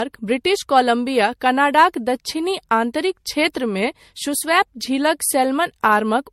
park British Columbia, कनाडाक दक्षिणी आन्तरिक क्षेत्रमे शूस्वैप झीलक सैल्मन आर्मक